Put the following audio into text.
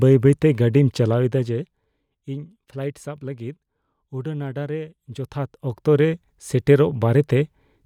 ᱵᱟᱹᱭ ᱵᱟᱹᱭᱛᱮ ᱜᱟᱹᱰᱤᱢ ᱪᱟᱞᱟᱣ ᱮᱫᱟ ᱡᱮ ᱤᱧ ᱯᱷᱞᱟᱭᱤᱴ ᱥᱟᱵᱽ ᱞᱟᱹᱜᱤᱫ ᱩᱰᱟᱹᱱᱟᱰᱟ ᱨᱮ ᱡᱚᱛᱷᱟᱛ ᱚᱠᱛᱚ ᱨᱮ ᱥᱮᱴᱮᱨᱚᱜ ᱵᱟᱨᱮᱛᱮ